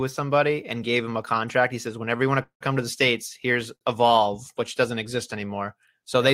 with somebody and gave him a contract. He says, "Whenever you want to come to the states, here's Evolve, which doesn't exist anymore." So they